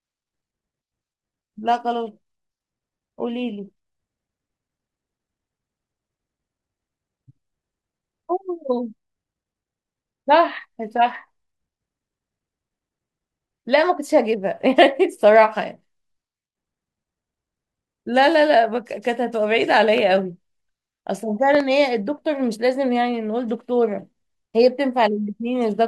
لا خلاص قوليلي أوه، صح صح لا ما كنتش هجيبها يعني الصراحة يعني. لا لا لا بك- كانت هتبقى بعيدة عليا قوي اصلا فعلا هي الدكتور مش لازم يعني نقول دكتورة هي بتنفع للاتنين الذكر